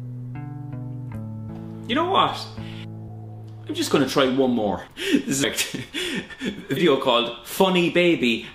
You know what? I'm just gonna try one more. This perfect. A video called Funny Baby